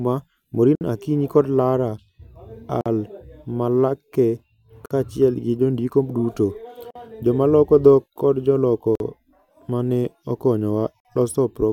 Mourine Akinyi kod Lara AlMalakeh kaachiel gi jondiko duto, joma loko dhok, kod joloko ma ne okonyowa loso